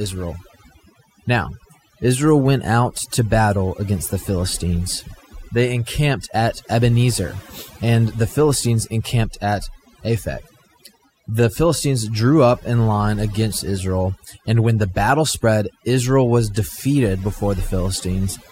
Israel. Now, Israel went out to battle against the Philistines. They encamped at Ebenezer, and the Philistines encamped at Aphek. The Philistines drew up in line against Israel, and when the battle spread, Israel was defeated before the Philistines,